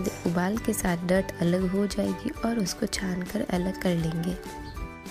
दे उबाल के साथ डर्ट अलग हो जाएगी और उसको छान कर अलग कर लेंगे